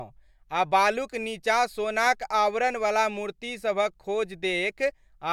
आ बालुक नीचाँ सोनाक आवरणवला मूर्ति सभक खोज देखि